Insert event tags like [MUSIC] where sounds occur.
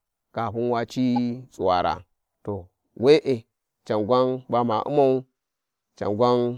katin wa citsuwara, [NOISE] to were can gusan bama u' mau, can gwan